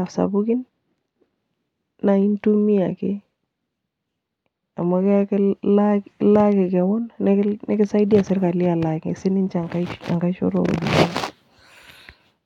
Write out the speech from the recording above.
sapukin naa intumia ake amu ilaaki keon nikisaidia sirkali aalaki sininche enaki shoto ooropiyiani.